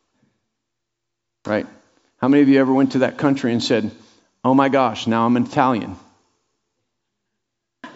Right? How many of you ever went to that country and said, Oh my gosh, now I'm Italian?